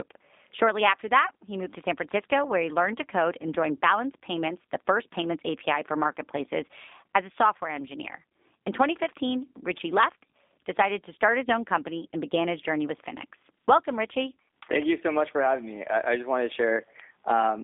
Shortly after that, he moved to San Francisco, where he learned to code and joined Balanced Payments, the first payments API for marketplaces, as a software engineer. In 2015, Richie left, decided to start his own company, and began his journey with Finix. Welcome, Richie. Thank you so much for having me. I, I just wanted to share um,